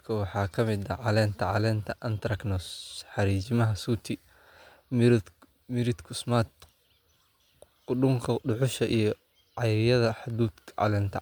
waxaa ka mid ah caleenta caleenta, anthracnose, xariijimaha sooty, miridhku, smut, qudhunka dhuxusha iyo caaryada hadhuudhka, caleenta